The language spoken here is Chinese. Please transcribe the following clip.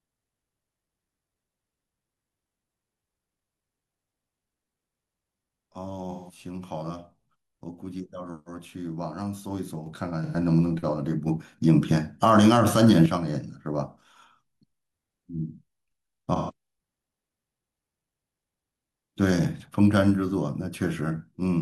哦，行，好的，我估计到时候去网上搜一搜，看看还能不能找到这部影片。二零二三年上映的是吧？嗯，啊，对，《封山之作》那确实，嗯。